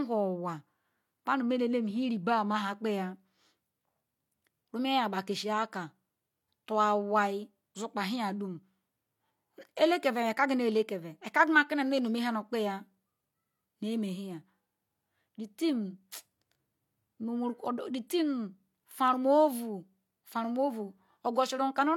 nuhor onwa madu menelem nheiribama nha kpeya, Rumuya gbakisi-aka tu-awai sukpa nheya dum elekeve bekagene elekeve, bekagemakana nube neme nhe nu kpeyav hemenheyam, the thing veru ovu veru ovu ogosiru kanu nu